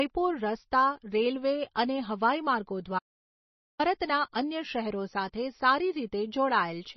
જયપુર રસ્તા, રેલ્વે અને હવાઈમાર્ગો દ્વારા ભારતના અન્ય શહેરો સાથે સારી રીતે જોડાયેલ